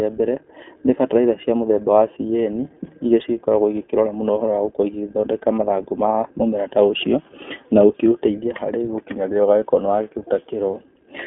rĩa mbere, nĩ bataraitha cia mũthemba wa CN, iria cigĩkoragwo cigĩkĩrora mũno ũhoro wa gũkorwo igĩgĩthondeka mathangũ ma mũmera ta ũcio na gũkĩũteithia harĩ gũkinya rĩrĩa ũgagĩkorwo nĩ wakĩruta kĩro.